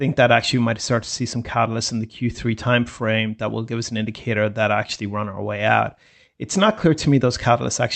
think that actually might start to see some catalysts in the Q3 timeframe that will give us an indicator that actually run our way out. It's not clear to me those catalysts actually